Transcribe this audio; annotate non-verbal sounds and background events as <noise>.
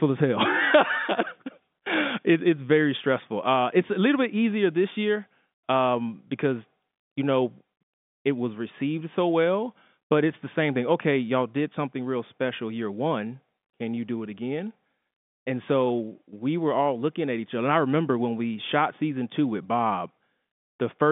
as hell. <laughs> it's it's very stressful. Uh, it's a little bit easier this year um, because you know it was received so well. But it's the same thing. Okay, y'all did something real special year one. Can you do it again? And so we were all looking at each other. And I remember when we shot season two with Bob, the first